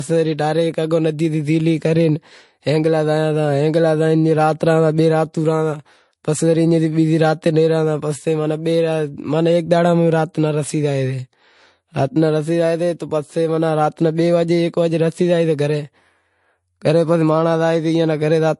پسے ڈاریک اگھور ندی تیں زیلہے کرے ہنگلاز زایاساں ہنگلاج زائے رات رہاں تا بئے راتوں رہاں تا پسے ایئں تھی بیزی رات بھی رہاں تا پسے ماناں ایک دہاڑاں رات ما رسی زائے، رات ناں رسی زائے ماناں رات ناں ایک وجے بئے وجے رسی زائے گھرے، پسے مانڑاں گھرے زاتا